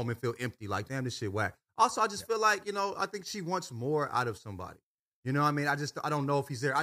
and feel empty, like, damn, this shit whack. Also, I just yeah. feel like, you know, I think she wants more out of somebody. You know what I mean? I just, I don't know if he's there. I,